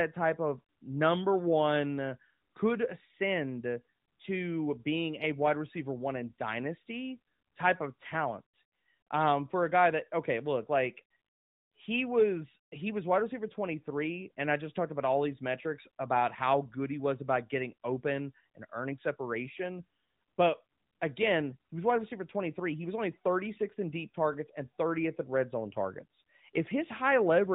that type of number 1 could ascend to being a wide receiver one in dynasty type of talent um, for a guy that okay look like he was he was wide receiver 23 and i just talked about all these metrics about how good he was about getting open and earning separation but again he was wide receiver 23 he was only 36th in deep targets and 30th in red zone targets if his high leverage